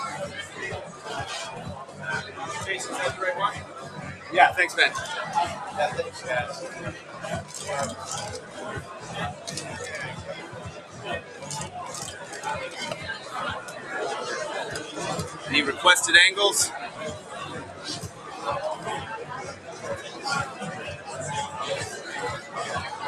Yeah, thanks, Ben. Yeah, thanks, guys. requested angles.